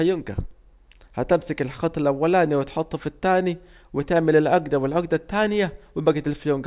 فيونكة، هتمسك الخيط الاولاني وتحطه في التاني وتعمل العجده العجدة التانية هتلاجي الفيونكة